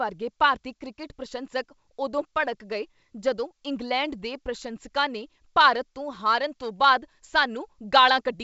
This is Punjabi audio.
ਵਰਗੇ ਭਾਰਤੀ ਕ੍ਰਿਕਟ ਪ੍ਰਸ਼ੰਸਕ ਉਦੋਂ ਭੜਕ ਗਏ ਜਦੋਂ ਇੰਗਲੈਂਡ ਦੇ ਪ੍ਰਸ਼ੰਸਕਾਂ ਨੇ ਭਾਰਤ ਤੋਂ ਹਾਰਨ ਤੋਂ ਬਾਅਦ ਸਾਨੂੰ ਗਾਲ੍ਹਾਂ ਕੱਢੀਆਂ।